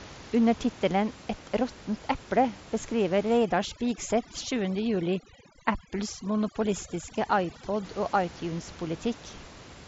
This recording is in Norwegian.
Under tittelen "Et råttent eple" beskriver Reidar Spigseth 7. juli Apples monopolistiske iPod- og iTunes-politikk.